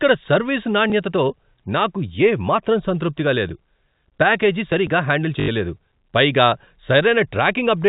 ఇక్కడ సర్వీస్ నాణ్యతతో నాకు ఏమాత్రం సంతృప్తిగా లేదు. ప్యాకేజీ సరిగ్గా హ్యాండిల్ చెయ్యలేదు, పైగా సరైన ట్రాకింగ్